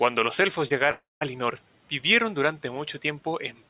Cuando los elfos llegaron Valinor, vivieron durante mucho tiempo en